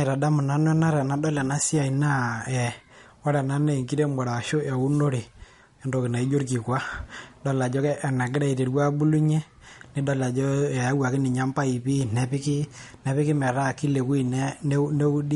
naitadamu nanu ena tenadol ena siai naa ee ore ena nee enkiremore ashu eunore entoki naijo orkikua, idol ajo ke enagira aiteru aabulunye, nidol ajo eewuaki ninye mpaipi nepiki nepiki metaa kila ne neudi